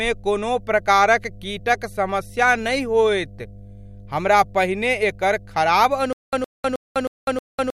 कोनो प्रकारक कीटक समस्या नहि होयत, हमरा पहिने एकर खराब